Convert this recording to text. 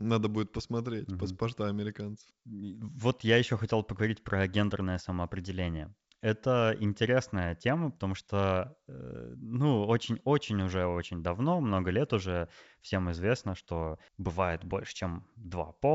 Надо будет посмотреть угу. паспорта американцев. Вот я еще хотел поговорить про гендерное самоопределение. Это интересная тема, потому что, э, ну, очень-очень уже очень давно, много лет уже всем известно, что бывает больше, чем два пола,